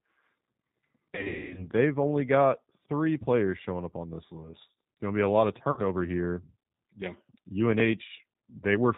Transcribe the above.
and they've only got three players showing up on this list. Going to be a lot of turnover here. Yeah, UNH they were